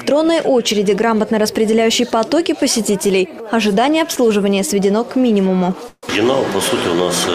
электронной очереди, грамотно распределяющей потоки посетителей, ожидание обслуживания свидетелей сведено к минимуму. Ена, по сути, у нас